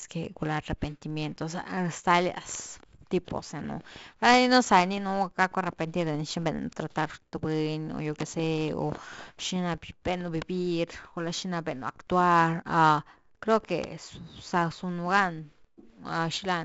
sque, gulá arrepentimiento za, stalas tipos ni nú valna gininu za gacku arrepentir de ni xi benu tratar th buny, o yo que sé o xina benu vivir, gula xina benu actuar, creo que za sunu gan xila